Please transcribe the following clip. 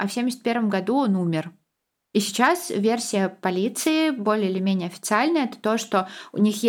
а в 71 году он умер. И сейчас версия полиции, более или менее официальная, это то, что у них